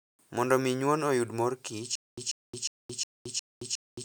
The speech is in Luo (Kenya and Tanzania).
Mondo omi nyuon oyud mor kich,